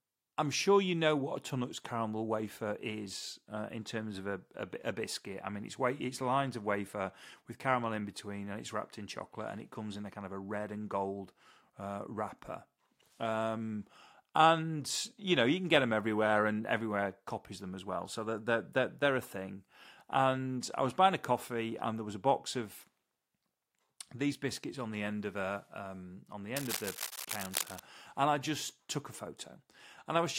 I'm sure you know what a Tunnock's caramel wafer is uh, in terms of a, a, a, biscuit. I mean, it's wa- it's lines of wafer with caramel in between, and it's wrapped in chocolate, and it comes in a kind of a red and gold uh, wrapper. Um, and you know, you can get them everywhere, and everywhere copies them as well. So they're, they're, they're, they're a thing. And I was buying a coffee, and there was a box of these biscuits on the end of a um, on the end of the counter, and I just took a photo. And I was